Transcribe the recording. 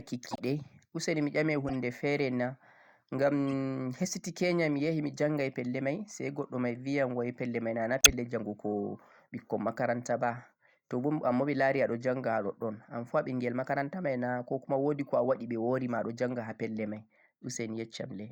kikkiɗe, useni mi ƴame huunde feere na, ngam hessiti kenya mi yahi mi janngay pelle may say goɗɗo may bi yam way pelle may nana pelle janngugo ɓikkon 'makaranta' ba, to bo an bo mi laari aɗo jannga ha' ɗoɗɗon, anfu a ɓinngel 'makaranta' may na 'ko kuma' woodi ɓe hori ma a jannga ha' pelle may?, useni yecca le